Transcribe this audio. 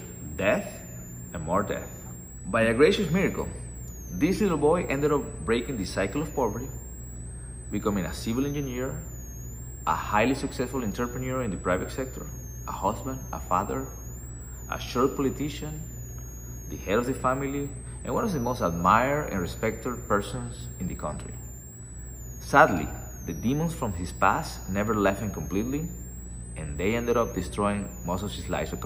death and more death. By a gracious miracle, this little boy ended up breaking the cycle of poverty, becoming a civil engineer, a highly successful entrepreneur in the private sector, a husband, a father, a sure politician, the head of the family, and one of the most admired and respected persons in the country. Sadly, the demons from his past never left him completely, and they ended up destroying most of his life's